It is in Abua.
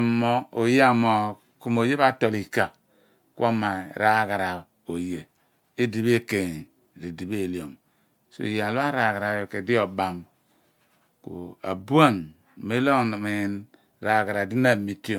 mo oye pho amorgh ku oye pho atol ika ku omaaghi raghara oye idipho ekeeny r’ idipho eelium so iyal pho araghara pho ku edi obam ku abuan mem bo omiin raghara di na amiteom.